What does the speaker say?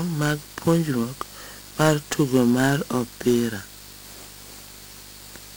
mag puonjruok mar tugo mar opira